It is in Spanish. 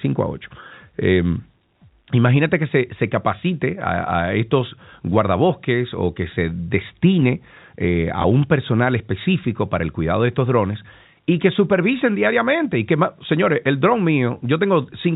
5 a 8. Em, imagínate que se, capacite a, estos guardabosques o que se destine eh, a un personal específico para el cuidado de estos drones y que supervisen diariamente. Y que, señores, el dron mío, yo tengo cinco